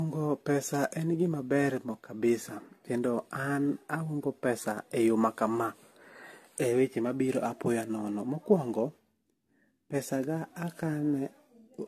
Ungo pesa en gima ber kabisa kendo an aungo pesa e yo makama,e weche mabiro apoya nono. Mokwongo, pesaga akane